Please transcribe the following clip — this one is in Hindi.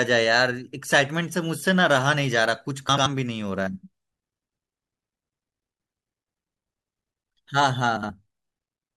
जाए यार एक्साइटमेंट से मुझसे ना रहा नहीं जा रहा कुछ काम भी नहीं हो रहा है हाँ हाँ